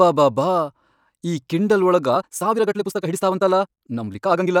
ಅಬಾಬಾಬಾ ಈ ಕಿಂಡಲ್ ಒಳಗ ಸಾವಿರಗಟ್ಲೆ ಪುಸ್ತಕಾ ಹಿಡಸ್ತಾವಂತಲಾ.. ನಂಬ್ಲಿಕ್ಕ ಆಗಂಗಿಲ್ಲ.